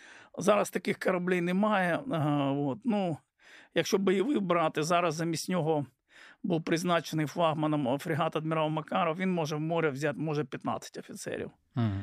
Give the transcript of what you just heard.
Зараз таких кораблів немає. От. Ну, Якщо бойовий брати, зараз замість нього був призначений флагманом фрегат адмірал Макаров, він може в море взяти може 15 офіцерів. Uh-huh.